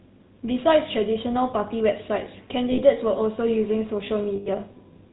besides traditional party websites candidates were also using social media